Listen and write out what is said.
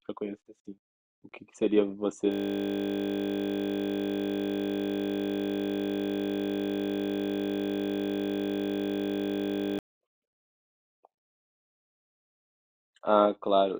para conhecer assim. O que que seria vocês Ah, claro.